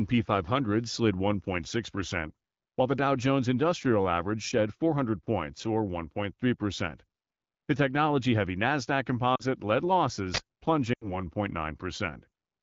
S&P 500 slid 1.6%, while the Dow Jones Industrial Average shed 400 points or 1.3%. The technology-heavy Nasdaq Composite led losses, plunging 1.9%.